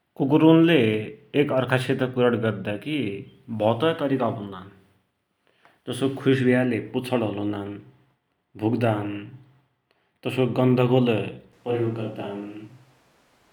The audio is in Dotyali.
कुकुरुन्ले एक अर्खासित कुराड़ी गद्दाकी भौतै तरिका आपनुनान, जसो खुसि भयाले पुछौड हल्लुनान, भुक्दान, तसो गन्धकोलै प्रयोग गद्दान,